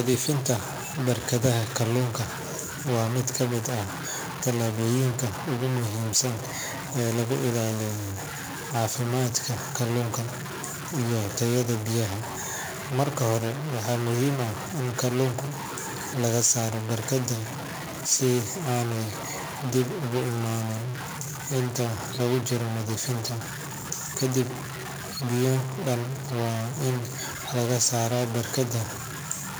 Nadiifinta barkaadhaha kalunka waa mid ka mid ah taalaboyinkq ugu muhimsan ee lagu ii ilaaliyo cafimadka kalunka iyo taayaha biyaha marka hore waxa muhim ah in kalunku laga saaro barkada sii aan dib ugu iimanin intaa aan lagu jiro nadiifinta kadib biyo daan wa in laga sara barkaada